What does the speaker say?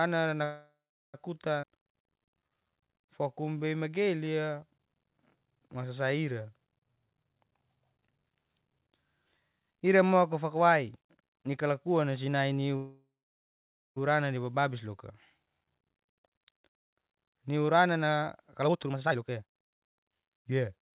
urana'ra nakutan fo kumbei magei lia masasai ira. Ira mo kufakawai ni kalauan'na si nai ni urana di bababis loka, ni urana'ra kalawotu masa-sai loka e.